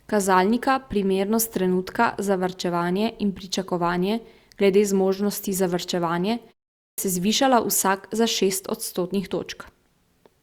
Kazalnika primernost trenutka za varčevanje in pričakovanje glede zmožnosti za varčevanje se zvišala vsak za šest odstotnih točk.